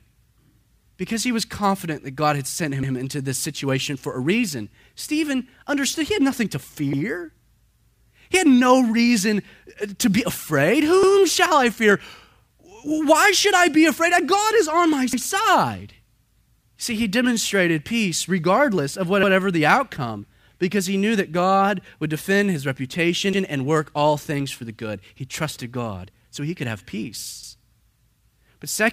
because he was confident that God had sent him into this situation for a reason. Stephen understood he had nothing to fear. He had no reason to be afraid. Whom shall I fear? Why should I be afraid? Uh, God is on my side. See, he demonstrated peace regardless of whatever the outcome because he knew that God would defend his reputation and work all things for the good. He trusted God so he could have peace. But